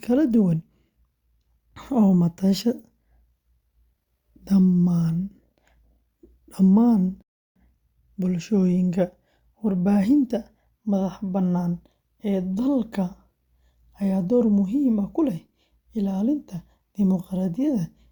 kala duwan oo matasha dhammaan bulshooyinka. Warbaahinta madax-bannaan ee dalka ayaa door weyn ku leh ilaalinta dimuqraadiyadda